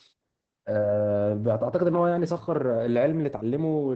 آه، اعتقد ان هو يعني سخر العلم اللي اتعلمه